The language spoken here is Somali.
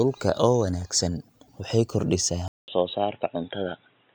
dhulka oo wanaagsan waxay kordhisaa wax soo saarka cuntada.